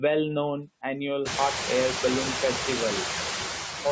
well-known annual hot air balloon festival